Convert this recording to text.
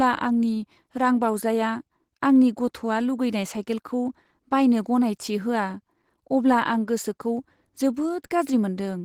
आंनि रांबावजाया आंनि गथ'आ लुगैनाय साइकेलखौ बायनो गनायथि होआ, अब्ला आं गोसोखौ जोबोद गाज्रि मोनदों।